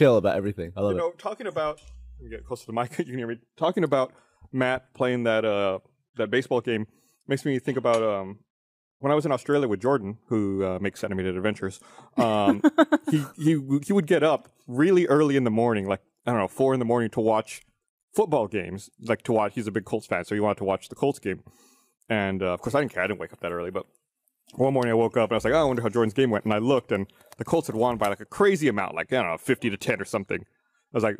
chill about everything. I love you know, it. Talking about, get closer to the mic, you can hear me. Talking about Matt playing that uh that baseball game makes me think about um when I was in Australia with Jordan, who uh, makes animated adventures. Um, he he he would get up really early in the morning, like I don't know, four in the morning, to watch football games. Like to watch, he's a big Colts fan, so he wanted to watch the Colts game. And uh, of course, I didn't care. I didn't wake up that early, but one morning I woke up and I was like, oh, I wonder how Jordan's game went. And I looked and the Colts had won by like a crazy amount, like, I don't know, 50 to 10 or something. I was like,